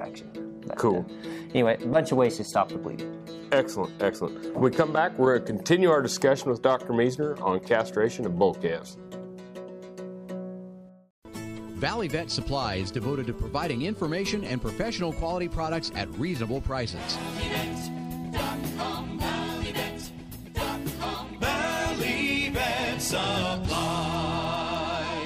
contraction. But, cool. Uh, anyway, a bunch of ways to stop the bleeding. Excellent, excellent. When we come back, we're going to continue our discussion with Dr. Miesner on castration of bull calves. Valley Vet Supply is devoted to providing information and professional quality products at reasonable prices.